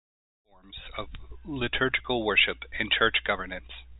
certain forms of liturgical worship and church governance.